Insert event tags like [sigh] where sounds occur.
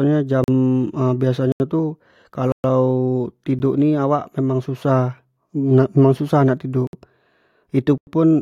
nyo jam [hesitation] biaso nyo tu kalau tiduk ni awak memang susah nak tiduk itu pun